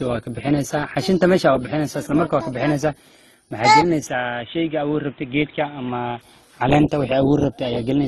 aa ka bixisa maxaa galineysa sheyga aa aburi rabte